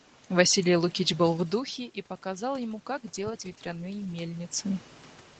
Василий Лукич был в духе и показал ему, как делать ветряные мельницы.